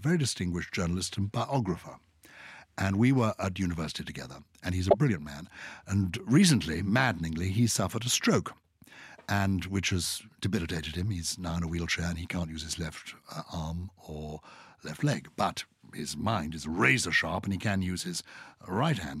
very distinguished journalist and biographer. And we were at university together, and he's a brilliant man. And recently, maddeningly, he suffered a stroke, and which has debilitated him. He's now in a wheelchair and he can't use his left uh, arm or left leg. But his mind is razor sharp and he can use his right hand,